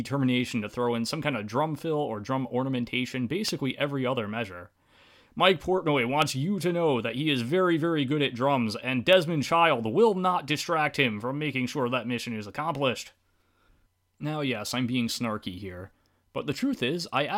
determination to throw in some kind of drum fill or drum ornamentation basically every other measure. Mike Portnoy wants you to know that he is very, very good at drums, and Desmond Child will not distract him from making sure that mission is accomplished. Now, yes, I'm being snarky here, but the truth is, I